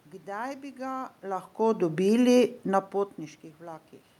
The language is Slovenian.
Kdaj bi ga lahko dobili na potniških vlakih?